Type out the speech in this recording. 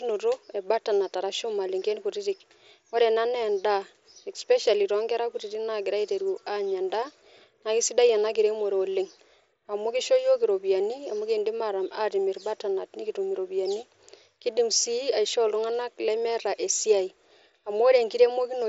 ebutter nut ashu ormalenke , ore ena naa endaa especially toonkera nagira aiteru anya endaa naa kisidai enakiremore oleng , amu kisho iyiok iropiyiani amu ekidim atimir butter nut nikitum iropiyiani , kidim sii aisho iltunganak lemeeta esiai amu ore enkiremokinoto